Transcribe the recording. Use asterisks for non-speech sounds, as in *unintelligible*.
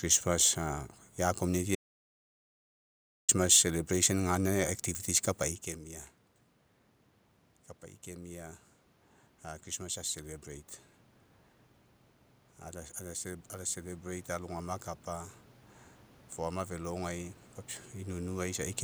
a ia *unintelligible* age *unintelligible* gaina *unintelligible* kapai kemia, kapai kemia a *unintelligible* kapai kemia, kapai kemia a *unintelligible* *hesitation* alogama akapa, foama velogai, inuinuai, isai